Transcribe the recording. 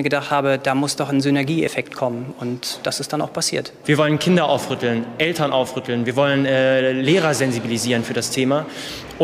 gedacht habe, da muss doch ein Synergieeffekt kommen. Und das ist dann auch passiert. Wir wollen Kinder aufrütteln, Eltern aufrütteln, wir wollen äh, Lehrer sensibilisieren für das Thema